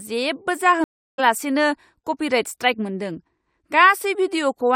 जेबो जाहोन गैयालासेनो कपिराइट स्ट्राइक मोन्दों। गासै भिडिअ'खौ